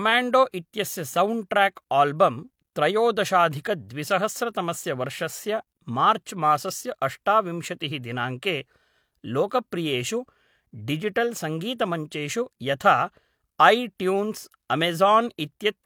commando इत्यस्य सौण्ड्ट्र्याक्आल्बम् त्रयोदशाधिकद्विसहस्रतमस्य वर्षस्य मार्च्मासस्य अष्टाविंशतिः दिनाङ्के लोकप्रियेषु डिजिटल्सङ्गीतमञ्चेषु यथा ऐ ट्यून्स्, अमेज़ान् इत्यत्र